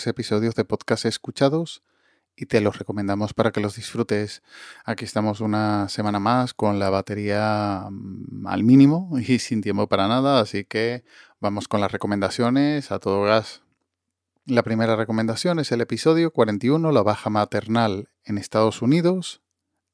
episodios de podcast escuchados y te los recomendamos para que los disfrutes. Aquí estamos una semana más con la batería mm, al mínimo y sin tiempo para nada, así que vamos con las recomendaciones a todo gas. La primera recomendación es el episodio 41, La Baja Maternal en Estados Unidos,